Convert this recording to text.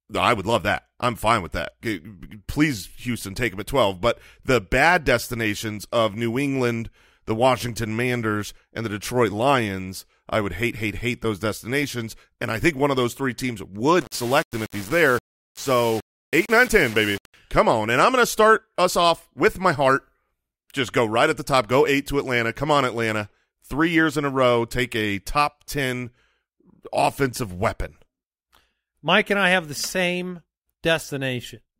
I would love that. I'm fine with that. Please, Houston, take him at 12. But the bad destinations of New England, the Washington Manders, and the Detroit Lions, I would hate, hate, hate those destinations. And I think one of those three teams would select him if he's there. So 8, 9, 10, baby. Come on. And I'm going to start us off with my heart. Just go right at the top. Go 8 to Atlanta. Come on, Atlanta. Three years in a row, take a top 10 offensive weapon Mike and I have the same destination.